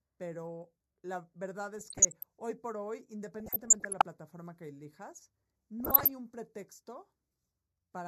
pero la verdad es que hoy por hoy, independientemente de la plataforma que elijas, no hay un pretexto para